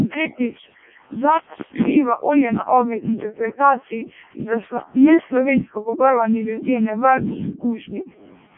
In tretjič, priliva olje na ogenj interpretaciji, da so neslovensko pobarvani ljudje nevarni in kužni.